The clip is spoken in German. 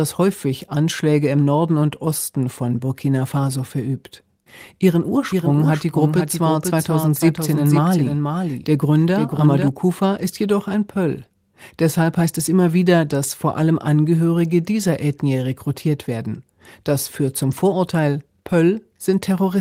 häufig Anschläge im Norden und Osten von Burkina Faso verübt. Ihren Ursprung hat die Gruppe zwar 2017 in Mali. Der Gründer, Amadou Koufa, ist jedoch ein Pöll. Deshalb heißt es immer wieder, dass vor allem Angehörige dieser Ethnie rekrutiert werden. Das führt zum Vorurteil, Pöll sind Terroristen.